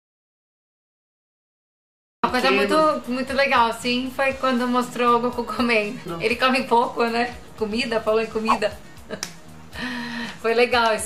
Vegeta uma coisa muito, muito legal, assim, foi quando mostrou o Goku comendo. Não. Ele come pouco, né? Comida, falou em comida. Ah. foi legal isso